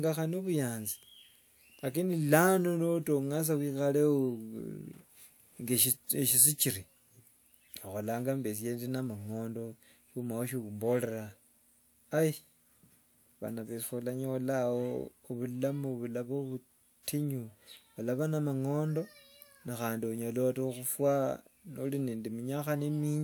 khane obuyanzi. Lakini lano notonga sa wikhare nge eshi- shichikhi obolanga mbwe ese ndio na amang'ondo shiumao shiumborera bhana befu olanyola ao bhulamu bwao bhuba bhutinyu. olabhana amang'ondo khandi onyola hufwa nende minyakhano minji